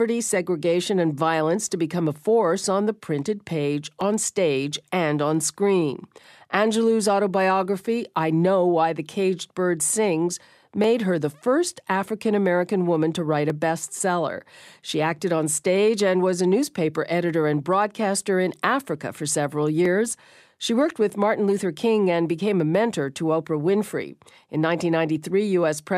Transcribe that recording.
segregation, and violence to become a force on the printed page, on stage, and on screen. Angelou's autobiography, I Know Why the Caged Bird Sings, made her the first African American woman to write a bestseller. She acted on stage and was a newspaper editor and broadcaster in Africa for several years. She worked with Martin Luther King and became a mentor to Oprah Winfrey. In 1993, U.S.